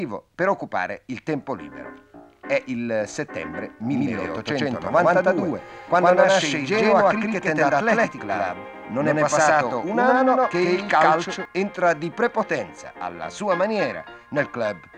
per occupare il tempo libero. È il settembre 1892 quando nasce il Genoa Cricket and Athletic Club. Non è passato un anno che il calcio entra di prepotenza alla sua maniera nel club